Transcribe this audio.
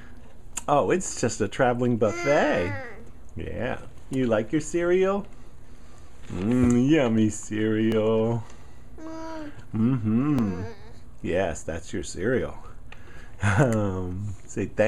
Oh, it's just a traveling buffet. Yeah. You like your cereal? Mmm, yummy cereal. Mm-hmm. Yes, that's your cereal. Um, say thank